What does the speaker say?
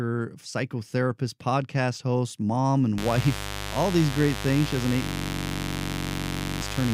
psychotherapist, podcast host, mom, and wife. All these great things. She has an eight turning